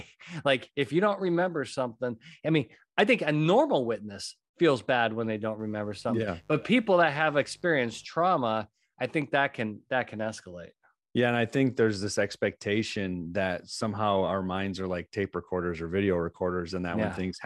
like if you don't remember something, I mean, I think a normal witness feels bad when they don't remember something. Yeah. But people that have experienced trauma, I think that can that can escalate. Yeah, and I think there's this expectation that somehow our minds are like tape recorders or video recorders, and that yeah. when things